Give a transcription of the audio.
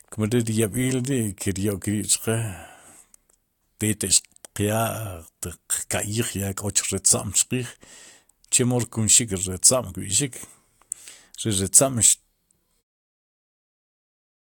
kum re ri yab'iil ri'kiryo'k riib'chqe te taq xtqyaa tiq ka'yij k'ch ratza'm chqiij chemo rkunxik ri ratza'm kb'ixik ri ratza'm xtiq knuj